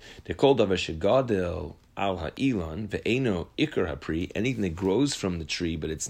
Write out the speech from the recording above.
They're called Avashigadel Al Ha'ilan, Ve'eno Iker HaPri, anything that grows from the tree, but it's